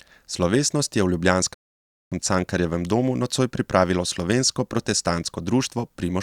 Slovesnost je v ljubljanskem Cankarjevem domu nocoj pripravilo Slovensko protestantsko društvo Primož